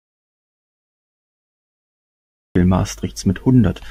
Stil Maastrichts mit hundert